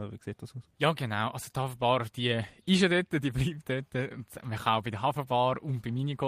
oder wie sieht das aus? Ja genau, also die Hafenbar die ist ja dort, die bleibt dort. Und man kann auch bei der Hafenbar und bei Minigolf,